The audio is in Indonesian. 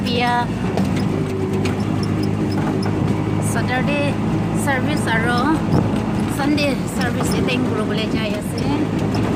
pia saturday service aro sunday service iteng guru boleh jaya se